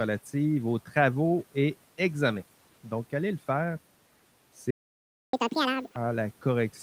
relative aux travaux et examens. Donc, allez le faire. C'est un préalable à la correction